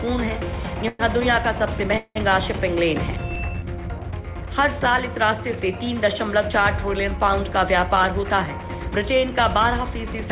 है यहाँ दुनिया का सबसे महंगा शिपिंग लेन है हर साल इस रास्ते से तीन दशमलव चार ट्रिलियन पाउंड का व्यापार होता है ब्रिटेन का बारह फीसदी